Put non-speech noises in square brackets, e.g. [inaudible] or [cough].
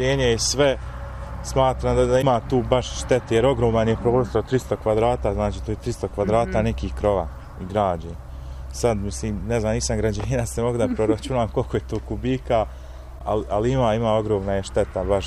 i sve, smatram da, da ima tu baš štete, jer ogroman je prostor 300 kvadrata, znači to je 300 kvadrata mm nekih krova i građe. Sad, mislim, ne znam, nisam građanina, se mogu da [laughs] proračunam koliko je to kubika, ali, ali ima, ima ogromna je šteta baš,